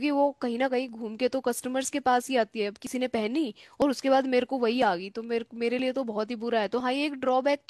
वो कहीं ना कहीं घूम के तो कस्टमर्स के पास ही आती है अब किसी ने पहनी और उसके बाद मेरे को वही आ गई तो मेरे मेरे लिए तो बहुत ही बुरा है तो हाँ ये एक ड्रॉबैक